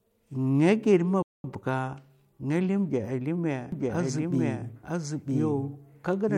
nga ghèd ma bka nga lèmda lèma azi bi, yaw ka gadana